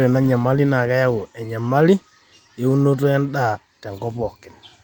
ena nyamali naa keyau enyamali elaunoto edaa te nkop pookin